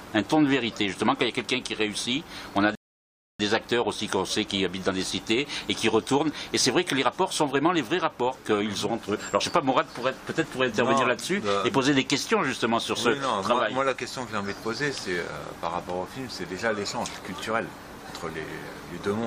un ton de vérité. Justement, quand il y a quelqu'un qui réussit, on a des acteurs aussi qu'on sait qui habitent dans des cités et qui retournent. Et c'est vrai que les rapports sont vraiment les vrais rapports qu'ils ont entre eux. Alors, je ne sais pas, Mourad pourrait peut-être pourrait intervenir là-dessus euh, et poser des questions justement sur ce travail. Moi, la question que j'ai envie de poser, c'est euh, par rapport au film, c'est déjà l'échange culturel entre les, deux mondes.